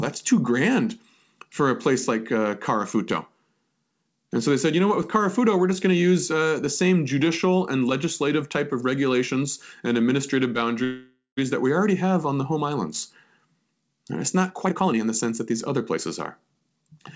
That's too grand for a place like uh, Karafuto. And so they said, you know what, with Karafuto, we're just going to use uh, the same judicial and legislative type of regulations and administrative boundaries that we already have on the home islands. And it's not quite a colony in the sense that these other places are.